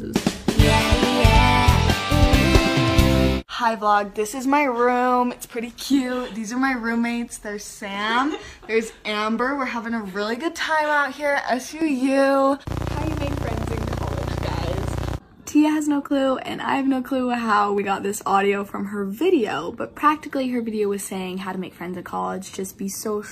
yeah. Hi vlog, this is my room. It's pretty cute. These are my roommates. There's Sam, there's Amber. We're having a really good time out here at SUU. Tia has no clue and I have no clue how we got this audio from her video, but practically her video was saying how to make friends at college, just be social,